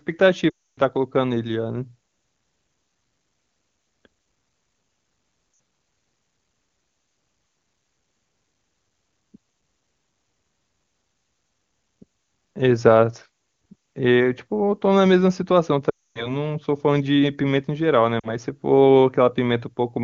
expectativa tá colocando nele, já, né? Exato. Eu, tipo, tô na mesma situação não sou fã de pimenta em geral, né? se for aquela pimenta um pouco